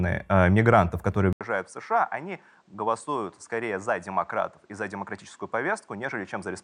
э, мигрантов, которые въезжают в США, они голосуют скорее за демократов и за демократическую повестку, нежели чем за